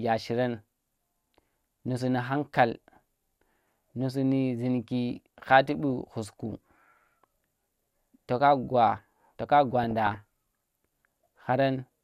ya shiren nusu nu hankal nusu nu zinki hati bu ghusku toka gwa- toka gwanda hara